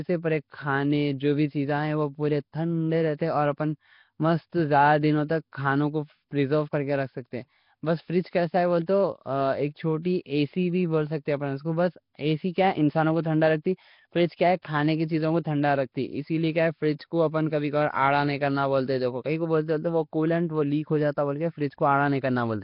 پورے ٹھنڈے رہتے اور اپن مست زیادہ دنوں تک کھانوں کو پریزرو کر کے رکھ سکتے۔ بس فریج کیسا ہے بولتے، ایک چھوٹی ایسی بھی بول سکتے اپن۔ ایسی انسانوں کو ٹھنڈا رکھتی، فریج کھانے کی چیزوں کو ٹھنڈا رکھتی۔ سمپل بولے تو، فریج کے اندر ہوا کو پاس کر کے وہ ہوا کو ٹھنڈا کر دی۔ اسی لیے کیا ہے فریج کو اپن کبھی کو آڑا نہیں کرنا بولتے، کولنٹ لیک ہو جاتا بولتے۔